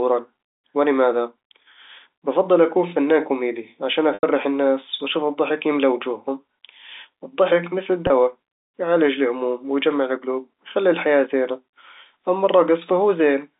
ولماذا؟ بفضّل أكون فنان كوميدي، عشان أفرّح الناس وأشوف الضحك يملا وجوههم الضحك مثل الدواء، يعالج الهموم ويجمع القلوب ويخلي الحياة زينة أما الرقص، فهو زين،